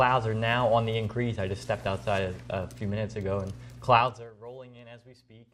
clouds are now on the increase. I just stepped outside a, a few minutes ago and clouds are rolling in as we speak